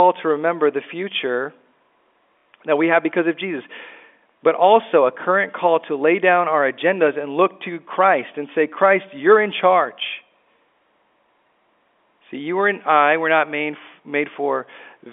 to remember the future that we have because of Jesus, but also a current call to lay down our agendas and look to Christ and say, Christ, you're in charge. See, you and I were not made, made for